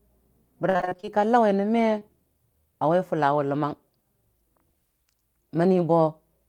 bəra kika lau we nən me a wai fula we ləmang, mənni bwo